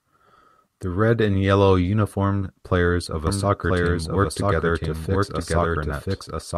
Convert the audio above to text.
The red and yellow uniformed players of a soccer team work together to fix a soccer net.